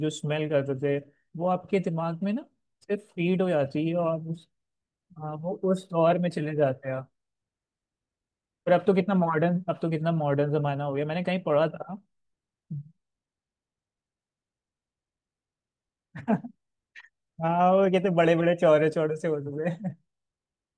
जो स्मेल करते थे वो आपके दिमाग में ना सिर्फ फीड हो जाती है और उस हाँ, वो उस दौर में चले जाते हैं आप। पर अब तो कितना मॉडर्न अब तो कितना मॉडर्न जमाना हो गया मैंने कहीं पढ़ा था हाँ वो कहते बड़े बड़े चौड़े चौड़े से होते थे